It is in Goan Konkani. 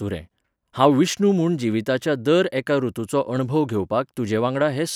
हांव विष्णू म्हूण जिविताच्या दर एका रुतूचो अणभव घेवपाक तुजे वांगडा हें